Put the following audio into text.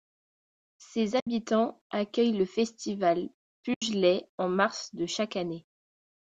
Ses habitants accueillent le festival Pujllay en mars de chaque année.